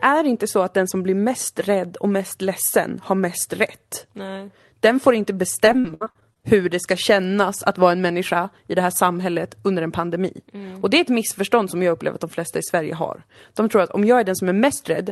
är inte så att den som blir mest rädd och mest ledsen har mest rätt. Nej. Den får inte bestämma hur det ska kännas att vara en människa i det här samhället under en pandemi. Mm. Och det är ett missförstånd som jag upplever att de flesta i Sverige har. De tror att om jag är den som är mest rädd,